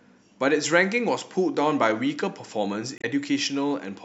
but its ranking was pulled down by weaker performance in educational and